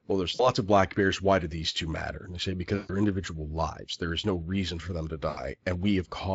well, there's lots of black bears. Why do these two matter? And they say, because they're individual lives. There is no reason for them to die. And we have